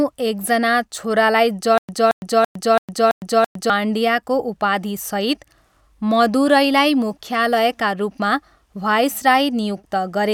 एकजना छोरालाई पाण्ड्याको उपाधिसहित मदुरैलाई मुख्यालयका रूपमा वाइसराय नियुक्त गरे।